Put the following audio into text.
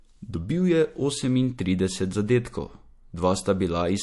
Dobil je osemintrideset zadetkov, dva sta bila